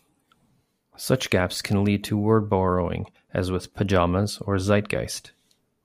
Such gaps can lead to word borrowing, as with pajamas or Zeitgeist.